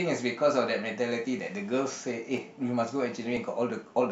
is because of that mentality that the girls say eh you must go engineering got all the all the